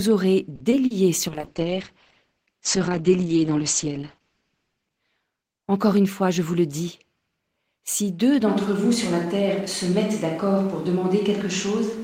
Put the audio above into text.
aurez délié sur la terre sera délié dans le ciel. Encore une fois, je vous le dis, si deux d'entre vous sur la terre se mettent d'accord pour demander quelque chose,